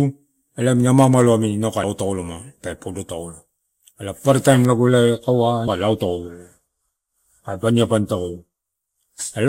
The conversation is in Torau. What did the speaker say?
elai amini amaamalo namini inau kae laotaolo pe pado taolo. Elai parataim lago elai inau kae va kae lao taolo. Kae baniabani taolo. Elai